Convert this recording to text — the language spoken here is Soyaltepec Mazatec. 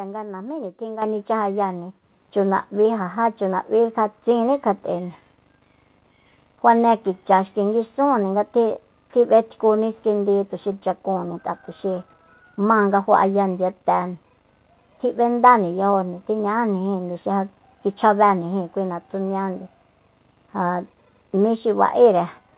nga najmí nitjin nga nichajayajni chuna'bi ja jachunab'i ja tsinní kjat'e fane kicha xki nguixunnde nga tji- tjib'etku niskindi tuxi chakun ngat'a tuxi ma nga fa'aya ndiyate tjib'endajni yajojnijin tjiña'ájnijinnde xi ja kichjabejnijin kui natjuniande ja mí xi ba'ére